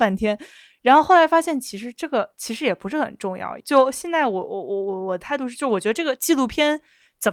半天，然后后来发现其实这个其实也不是很重要。就现在我我我我我态度是，就我觉得这个纪录片怎